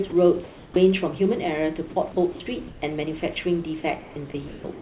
roads range from human error to potholed streets and manufacturing defects in vehicles